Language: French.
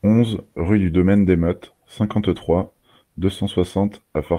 onze rue du Domaine des Mottes, cinquante-trois, deux cent soixante à